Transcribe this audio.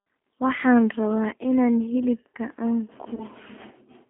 Waxan rawaa inan xilibka aan kuwo.